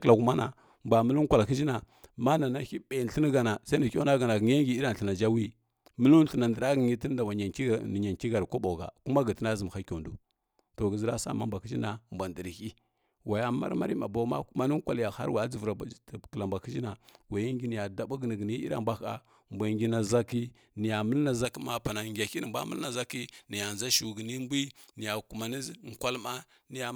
kəlla huma na mbwa məllə kwalla həsʒhi na ma nana hyʒhi na ma nana hy ɓaki nllənə hana sai nə hya nwa hana hənya ngi iyra thləna ʒha wi məlləu thləna ndəghra həny tənda wanyə ki-ha nyə kiha rə kwaɓawi ha kuma hətəna ʒəmə hakyəundo to həʒəra sa ma mbwa həʒki na mbwa ndoghrə hy wa ya marnari ma bo ma kuma nə kwallə ya har wa ya dʒəvoi kəlla mbwa həʒhi na wa yə ngi nə ya daɓə həŋa hətən iyra mbwa ha mbwa ha mbwai ngi na ʒakəynə ya məllə na ʒa kəy nə ya kumani ʒa nə ya kulmani kwall ma nə ya